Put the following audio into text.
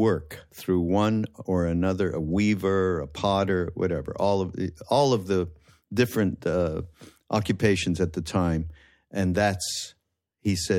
work, through one or another, a weaver, a potter, whatever, all of the, all of the different uh, occupations at the time, and that's he said